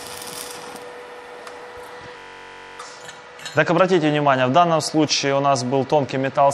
Так обратите внимание, в данном случае у нас был тонкий металл